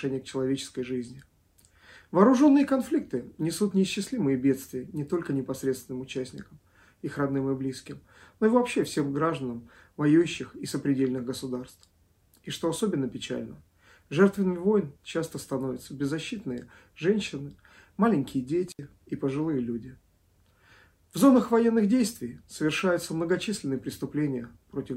к человеческой жизни. Вооруженные конфликты несут неисчислимые бедствия не только непосредственным участникам, их родным и близким, но и вообще всем гражданам воюющих и сопредельных государств. И что особенно печально, жертвами войн часто становятся беззащитные женщины, маленькие дети и пожилые люди. В зонах военных действий совершаются многочисленные преступления против